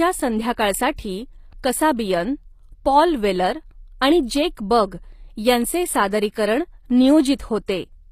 संध्याकाळसाठी Kasabian, Paul Weller आणि Jake Bugg यांचे सादरीकरण नियोजित होते.